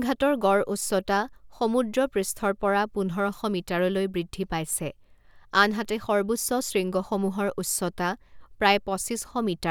গড় উচ্চতা সমুদ্ৰপৃষ্ঠৰ পৰা পোন্ধৰ শ মিটাৰলৈ বৃদ্ধি পাইছে, আনহাতে সৰ্বোচ্চ শৃংগসমূহৰ উচ্চতা প্ৰায় পঁচিছ শ মিটাৰ।